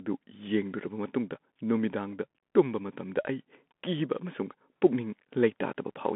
ꯑꯗꯨ ꯌꯦꯡꯂꯨꯔꯕ ꯃꯇꯨꯡꯗ ꯅꯨꯃꯤꯗꯥꯡꯗ ꯇꯨꯝꯕ ꯃꯇꯝꯗ ꯑꯩ ꯀꯤꯕ ꯑꯃꯁꯨꯡ ꯄꯨꯛꯅꯤꯡ ꯂꯩꯇꯥꯗꯕ ꯐꯥꯎꯏ꯫